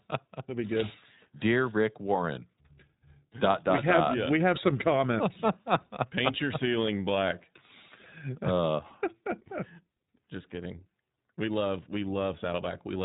That'll be good. Dear Rick Warren. Dot dot we have, dot. Yeah. We have some comments. Paint your ceiling black. Uh. Just kidding. We love we love Saddleback. We love